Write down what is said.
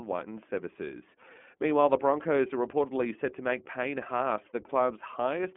Wighton's services. Meanwhile, the Broncos are reportedly set to make Payne Haas the club's highest